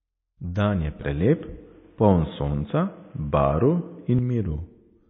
Dan je prelep, poln sonca, barv in miru.